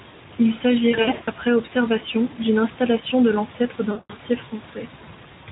Il s'agirait, après observation, d'une installation de l'ancêtre d'un mortier français.